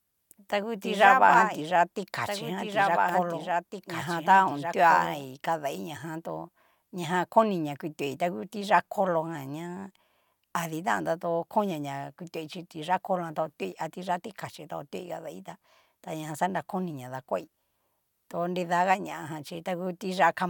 tiyá vá'i, ta ngu tuyá vagan tiyá tikachi ja, tiyá kolo ñajan ta otuai kadai najan tó ñajan koni ña kutuai hu tiyá kolo jan ña, aditanta tu konia ña-ña kutuai chi tiyá kolo jan ta otuai a tiyá tikachi ta otuai kadaita. ta ñajan xanra koni ña dakoi, tu nridaga ñajan xhi tangu tiyá